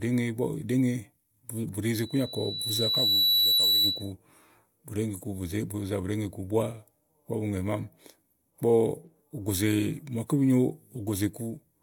ɖèe ŋe, bù ɖéè yize ikùnya kɔ buza bùni ɖèe ŋe, ígbɔ mò maké bu nyo ògòzè ku